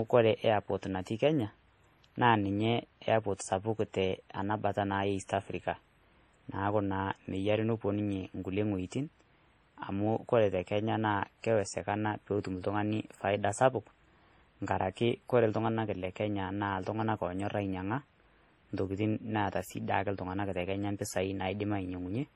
kore airport natii kenyaa naa ninyee airport sapuk tenabataa naa east Africa. Naaku naa meyerii nupuo ninyee nkulie nghojitin amu kore te kenyaa naa kewezekana peetum ltunganii faidaa sapuk angarakee kore ltunganak le kenyaa naa ltunganak lonyor ainyengaa ntokitin neataa sii daake ltunganak te kenyaa mpisai naidim ainyengunyee